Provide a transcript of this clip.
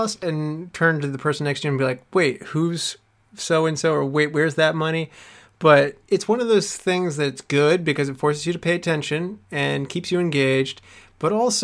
and turn to the person next to you and be like, wait, who's so and so, or wait, where's that money? But it's one of those things that's good because it forces you to pay attention and keeps you engaged, but